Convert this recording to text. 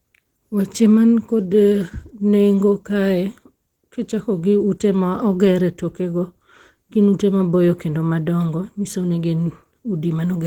Weche man god nengo kae, kichako gi ute moger e toke go gin ute maboyo kendo madongo nyiso ni gin udi manoger